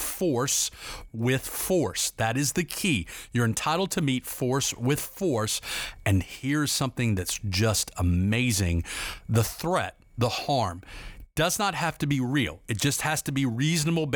force with force. That is the key. You're entitled to meet force with force. And here's something that's just amazing: the threat, the harm does not have to be real. It just has to be reasonable